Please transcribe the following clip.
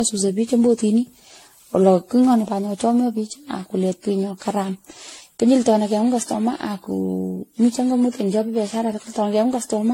susoi pich ombo otini wolo kigh nyoni pat nye chomyogh pich ako let pich nyo karam. nyil atona kengwyn customer akuu mi chopo biashara tukwol atona kengwun customer